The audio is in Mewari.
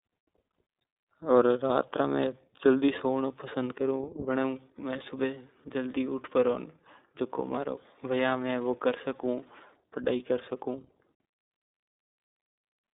और रात रा मैं जल्दी सोवणो पसन्द करु जिकै मैं सुबह जल्दी उठणे व्यायाम करी सकु पधाई करु सकु